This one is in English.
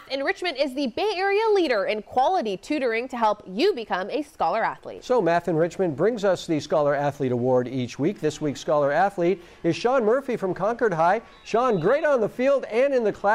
Enrichment is the Bay Area leader in quality tutoring to help you become a scholar athlete. So Math Enrichment brings us the Scholar Athlete Award each week. This week's Scholar Athlete is Sean Murphy from Concord High. Sean, great on the field and in the